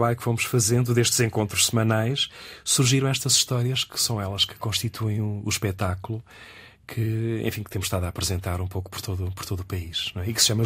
que vamos fazendo, destes encontros semanais, surgiram estas histórias que são elas que constituem o, espetáculo que, enfim, que temos estado a apresentar um pouco por todo, por todo o país, é? e que se chama